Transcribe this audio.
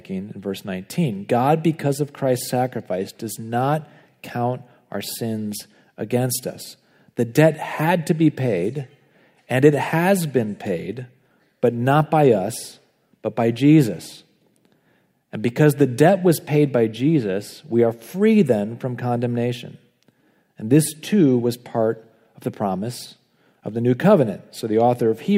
making in verse 19. God, because of Christ's sacrifice, does not count our sins against us. The debt had to be paid, and it has been paid, but not by us, but by Jesus. And because the debt was paid by Jesus, we are free then from condemnation. And this too was part of the promise of the new covenant. So the author of